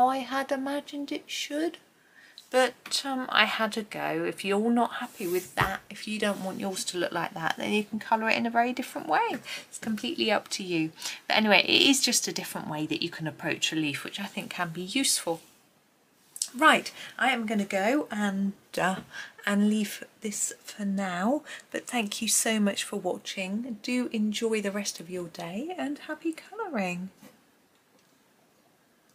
I had imagined it should. But um, I had a go. If you're not happy with that, if you don't want yours to look like that, then you can colour it in a very different way. It's completely up to you. But anyway, it is just a different way that you can approach a leaf, which I think can be useful. Right, I am going to go and uh, and leave this for now. But thank you so much for watching. Do enjoy the rest of your day and happy colouring.